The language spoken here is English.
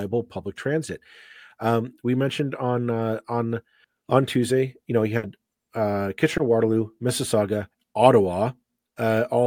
public transit. Um, we mentioned on uh, on on Tuesday, you know, you had uh, Kitchener, Waterloo, Mississauga, Ottawa, uh,